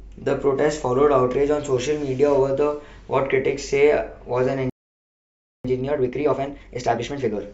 the protest followed outrage on Social media over what critics say was the engineered victory of an establishment figure